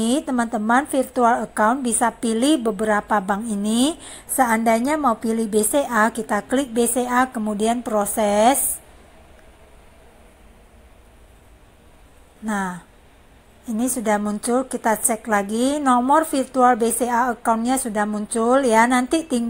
teman-teman virtual account bisa pilih beberapa bank ini. Seandainya mau pilih BCA, kita klik BCA kemudian proses. Nah, ini sudah muncul, kita cek lagi nomor virtual BCA accountnya sudah muncul ya. Nanti tinggal